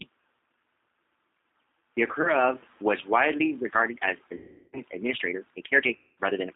Yekhanurov was widely regarded as an administrator, a caretaker rather than a